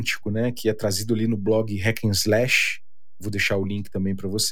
quântico, né, que é trazido ali no blog Hack and Slash. Vou deixar o link também para